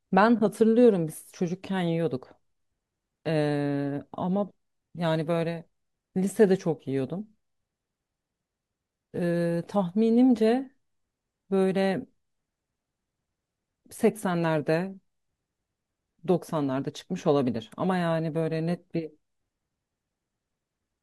Ben hatırlıyorum biz çocukken yiyorduk. E, ama yani böyle lisede çok yiyordum. E, tahminimce böyle 80'lerde 90'larda çıkmış olabilir. Ama yani böyle net bir